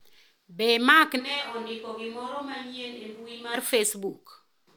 Be Mark ne ondiko gimoro manyien e mbui mar facebook